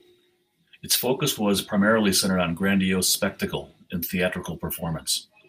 Its focus was primarily centered on grandiose spectacle in theatrical performance.